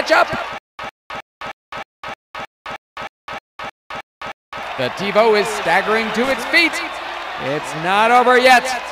matchup? The TiVo is staggering to its feet. It's not over yet.